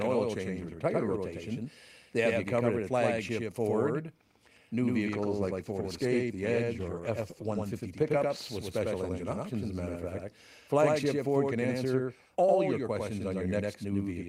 an oil change or tire rotation, they have you covered at Flagship Ford. New vehicles like the Ford Escape, the Edge, or F 150 pickups with special engine options, as a matter of fact, Flagship Ford can answer all your questions on your next new vehicle.